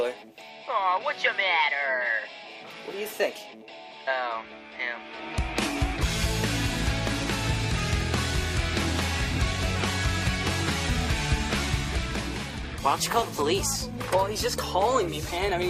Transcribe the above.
Aw, what's your matter? What do you think? Oh, him. Why don't you call the police? Well, he's just calling me, Pan. I mean,